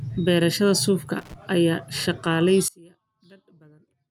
Beerashada suufka ayaa shaqaaleysiiya dad badan.